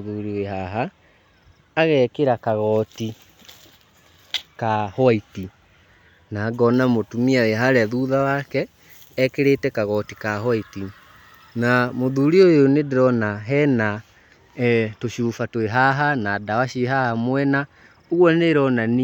mũthuri wĩ haha, agekĩra kagoti ka whaiti, na ngona mũtumia wĩ harĩa thutha wake ekĩrĩte kagoti ka whaiti. Na mũthuri ũyũ nĩndĩrona hena tũcuba twĩ haha, na ndawa ciĩ haha mwena, ũguo nĩĩronania